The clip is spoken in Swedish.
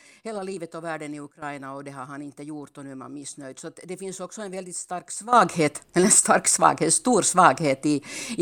hela livet och världen i Ukraina och det har han inte gjort och nu är man missnöjd. Så det finns också en väldigt stark svaghet, eller stark svaghet, stor svaghet i,